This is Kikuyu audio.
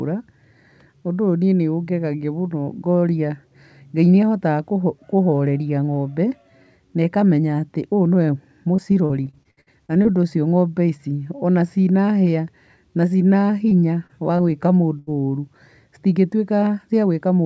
ũndũ ũyũ nĩ ũngegagia mũno, ngoria ngai nĩ ahotaga kũhoreria ng’ombe ikamenya atĩ ũyũ nĩwe mũcirori , na nĩ ũndũ ũcio ng’ombe ici ona cina hĩa, na cina hinya wa gwĩka mũndũ ũrũ, citingĩtwika cia guĩka